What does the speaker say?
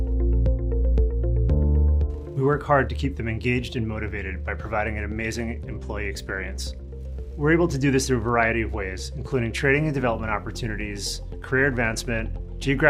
We work hard to keep them engaged and motivated by providing an amazing employee experience. We're able to do this through a variety of ways, including training and development opportunities, career advancement, geographic